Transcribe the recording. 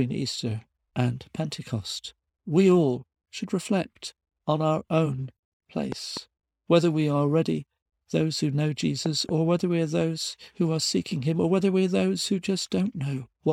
Easter and Pentecost. We all should reflect on our own place, whether we are already those who know Jesus, or whether we are those who are seeking him, or whether we are those who just don't know what